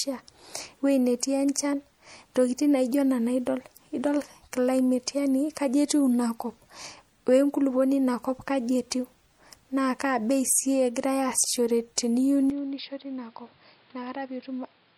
ewoi netii enchan ntokitin naijo nona idol yanibkaja etiu inakop na kaa bei egira aasishore teniyeiu neunisho tinakop nakata indim